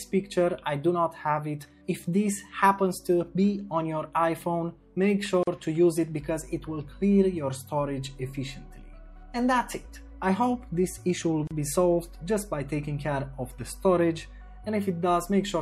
picture, I do not have it. If this happens to be on your iPhone, make sure to use it because it will clear your storage efficiently. And that's it. I hope this issue will be solved just by taking care of the storage and if it does make sure